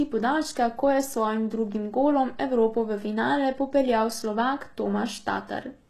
podaljška, ko je s svojim drugim golom Evropo v finale popeljal Slovak Tomaš Tatar.